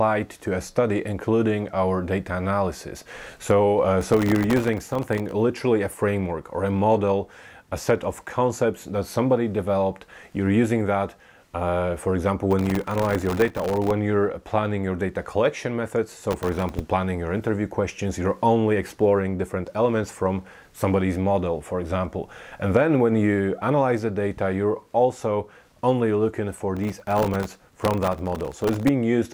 applied to a study, including our data analysis. So, uh, so you're using something literally a framework or a model, a set of concepts that somebody developed. You're using that uh, for example, when you analyze your data or when you're planning your data collection methods, so for example, planning your interview questions, you're only exploring different elements from somebody's model, for example. And then when you analyze the data, you're also only looking for these elements from that model. So it's being used